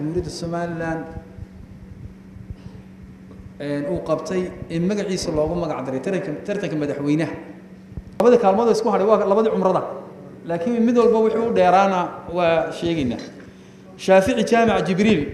jamhuuriyadda somalilan uu qabtay ee magaciisa loogu magac daray taranka tartanka madaxweynaha labada kaalmood isku hadhay waa labadii cumrada laakiin mid walba wuxuu u dheeraana waa sheegaynaa shaafici jaamic jibriil